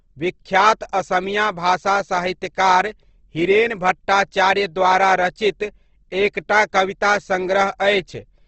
विख्यात असमिया भाषा साहित्यकार हीरेन भट्टाचार्य द्वारा रचित एकटा कविता संग्रह अछि